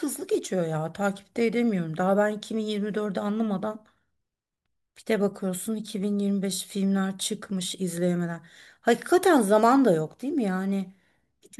hızlı geçiyor ya. Takipte edemiyorum. Daha ben 2024'ü anlamadan Bir de bakıyorsun 2025 filmler çıkmış izleyemeden. Hakikaten zaman da yok değil mi yani? Bir